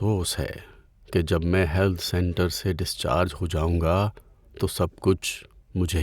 افسوس ہے کہ جب میں ہیلتھ سینٹر سے ڈسچارج ہو جاؤں گا تو سب کچھ مجھے